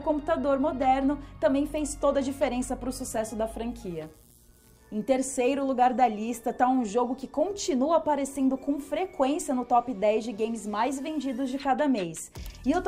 computador moderno também fez toda a diferença para o sucesso da franquia. Em terceiro lugar da lista está um jogo que continua aparecendo com frequência no top 10 de games mais vendidos de cada mês. E eu tô